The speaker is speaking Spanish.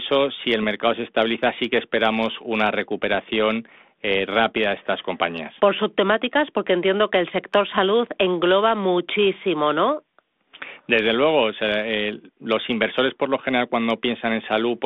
eso, si el mercado se estabiliza, sí que esperamos una recuperación rápida de estas compañías. Por subtemáticas, porque entiendo que el sector salud engloba muchísimo, ¿no? Desde luego, eh, los inversores por lo general cuando piensan en salud